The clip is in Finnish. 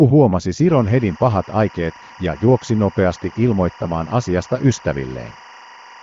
huomasi Siron hedin pahat aikeet ja juoksi nopeasti ilmoittamaan asiasta ystävilleen.